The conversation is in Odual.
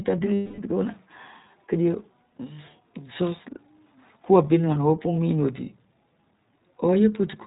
tadelede pobho ditua kedio just kua benaan obho pu mni odi ooy opodikua